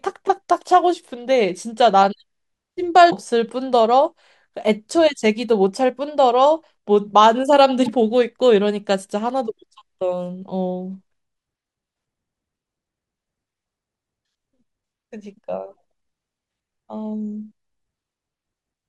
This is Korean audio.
탁탁탁 차고 싶은데 진짜 신발도 없을 뿐더러 그 애초에 제기도 못 찰 뿐더러 뭐 많은 사람들이 보고 있고 이러니까 진짜 하나도 못 샀던 어 그니까 음,